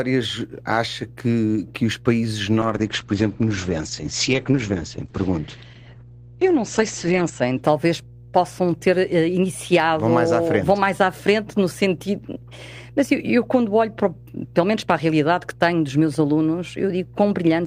acha que, que os países nórdicos, por exemplo, nos vencem? Se é que nos vencem, pergunto. Eu não sei se vencem, talvez possam ter uh, iniciado. Vão mais à frente. Vão mais à frente no sentido. Mas eu, eu quando olho, para, pelo menos para a realidade que tenho dos meus alunos, eu digo quão brilhantes